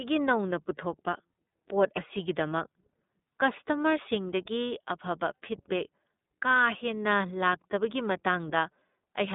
ꯅꯧꯅ ꯄꯨꯊꯣꯛꯄ ꯄꯣꯠ ꯑꯁꯤꯒꯤꯗꯃꯛ ꯀꯁꯇꯃꯔꯁꯤꯡꯗꯒꯤ ꯑꯐꯕ ꯐꯤꯗꯕꯦꯛ ꯀꯥ ꯍꯦꯟꯅ ꯂꯥꯛꯇꯕꯒꯤ ꯃꯇꯥꯡꯗ ꯑꯩꯍꯥꯛ